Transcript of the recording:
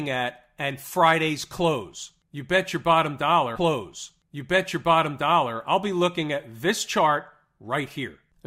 at and Friday's close? You bet your bottom dollar, I'll be looking at this chart right here.